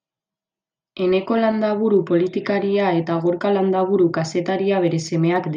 Eneko Landaburu politikaria eta Gorka Landaburu kazetaria bere semeak